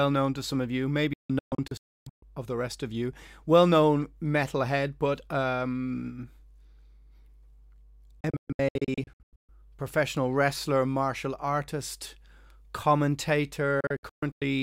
known to some of you, maybe unknown to some of the rest of you. Well known metalhead, but um, MMA, professional wrestler, martial artist, commentator, currently